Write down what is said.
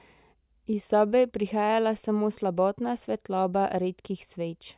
Iz sobe je prihajala samo slabotna svetloba redkih sveč.